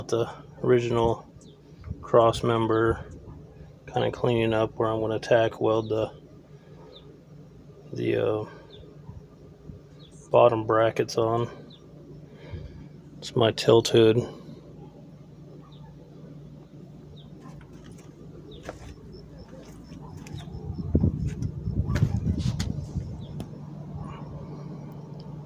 the original cross member kind of cleaning up where I'm going to tack weld the the uh, bottom brackets on. It's my tilt hood.